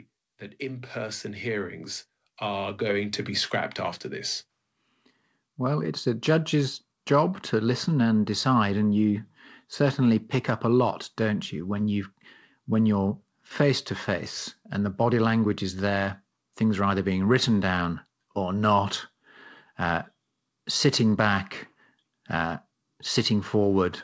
that in person hearings are going to be scrapped after this? Well, it's a judge's job to listen and decide, and you certainly pick up a lot, don't you, when you when you're face to face and the body language is there, things are either being written down or not. Uh, sitting back, uh, sitting forward,